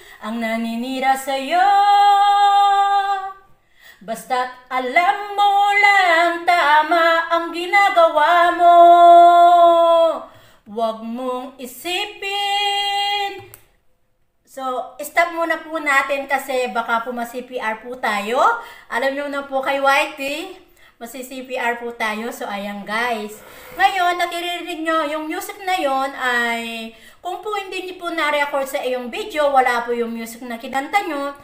ang naninira sa'yo Basta't alam mo lang tama ang ginagawa mo Huwag mong isipin So, stop muna po natin kasi baka po ma-CPR po tayo. Alam nyo na po kay Whitey, Masi-CPR po tayo. So, ayan guys. Ngayon, nakirinig nyo, yung music na yon ay, kung po hindi nyo po na-record sa iyong video, wala po yung music na kinanta nyo.